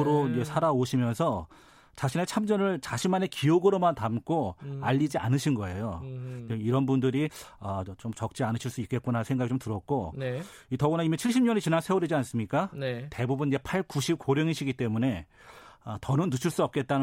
주부로 네. 이제 살아오시면서 자신의 참전을 자신만의 기억으로만 담고 음. 알리지 않으신 거예요. 음. 네, 이런 분들이 어, 좀 적지 않으실 수 있겠구나 생각이 좀 들었고 네. 이 더구나 이미 70년이 지난 세월이지 않습니까? 네. 대부분 이제 8, 90 고령이시기 때문에 아, 더는 늦출 수 없겠다는